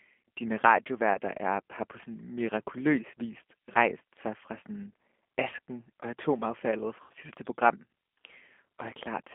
Dine radioværter er, har på sådan mirakuløs vis rejst sig fra sådan asken og atomaffaldet fra sidste program, og er klar til